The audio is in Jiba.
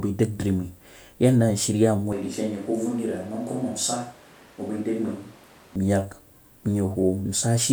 nbai dang dri mai yeh da nsari yah keh nau she re nbai dang dri mai yeh da nsari yah nwuh se she nye ban dri rig, ama kuru mam sah bu bau dang dari nyak nyeh wuh nsah sheri